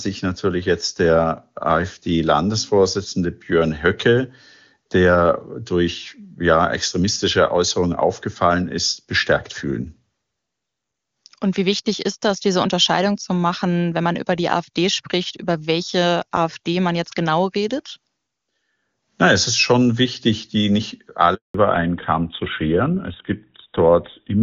sich natürlich jetzt der AfD-Landesvorsitzende Björn Höcke, der durch ja, extremistische Äußerungen aufgefallen ist, bestärkt fühlen. Und wie wichtig ist das, diese Unterscheidung zu machen, wenn man über die AfD spricht, über welche AfD man jetzt genau redet? Na, es ist schon wichtig, die nicht alle über einen Kamm zu scheren. Es gibt dort immer